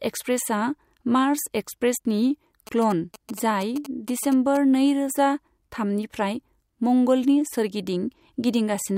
एक्सप्रेसआ मार्स एक्सप्रेसनि क्ल'न जाय दिसेम्बर नैरोजा थामनिफ्राय मंगलनि सोरगिदिं गिदिंगासिनो